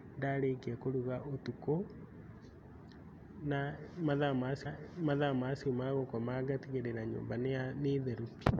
ndarĩkia kũruga ũtukũ, na mathaa macio ma gũkoma ngatigĩrĩra nyumba nĩya nĩtheru